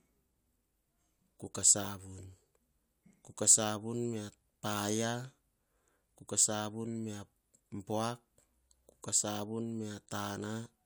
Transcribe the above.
buah savon. Kuka savon me apaia, kuka savon me buak, kukan savon mane kukana,